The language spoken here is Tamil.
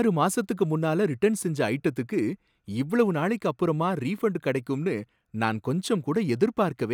ஆறு மாசத்துக்கு முன்னால ரிட்டர்ன் செஞ்ச ஐட்டத்துக்கு, இவ்வளவு நாளைக்கு அப்புறமா ரீஃபண்ட் கடைக்கும்னு நான் கொஞ்சம் கூட எதிர்பார்க்கவே